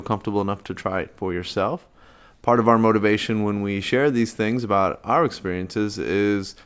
comfortable enough to try it for yourself. Part of our motivation when we share these things about our experiences is